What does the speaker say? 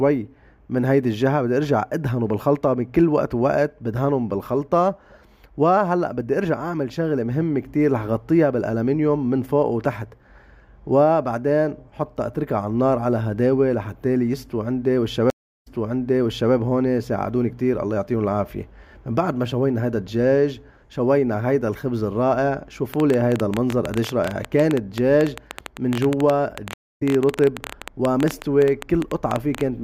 شوي من هيدي الجهة بدي ارجع ادهنه بالخلطة من كل وقت ووقت بدهنهم بالخلطة وهلأ بدي ارجع اعمل شغلة مهمة كتير رح غطيها بالألمنيوم من فوق وتحت وبعدين حط اتركها على النار على هداوه لحتى يستوي عندي والشباب هون ساعدوني كتير الله يعطيهم العافيه من بعد ما شوينا هذا الدجاج شوينا هيدا الخبز الرائع شوفوا لي هيدا المنظر قديش رائع كان الدجاج من جوا جوسي رطب ومستوي كل قطعة فيه كانت